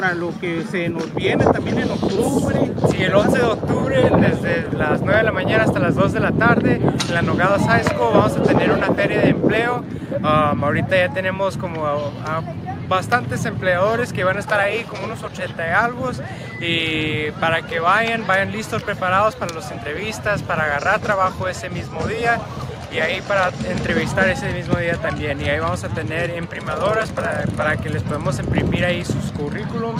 lo que se nos viene también en octubre. Sí, el 11 de octubre, desde las 9 de la mañana hasta las 2 de la tarde, en la Nogada High vamos a tener una feria de empleo. Um, ahorita ya tenemos como bastantes empleadores que van a estar ahí, como unos 80 y algo, y para que vayan, vayan listos, preparados para las entrevistas, para agarrar trabajo ese mismo día y ahí para entrevistar ese mismo día también. Y ahí vamos a tener imprimadoras para, que les podemos imprimir ahí sus currículums